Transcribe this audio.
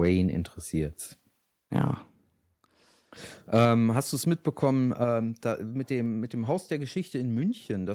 Wayne interessiert's. Ja. Ähm, hast du es mitbekommen ähm, da, mit, dem, mit dem Haus der Geschichte in München, dass